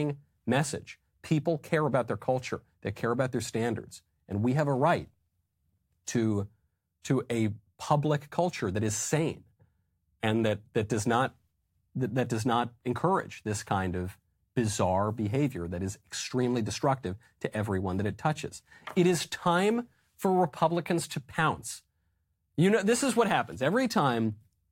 message. People care about their culture, they care about their standards. And we have a right to, to a public culture that is sane and that, that, does not, that, that does not encourage this kind of bizarre behavior that is extremely destructive to everyone that it touches. It is time for Republicans to pounce. You know, this is what happens. Every time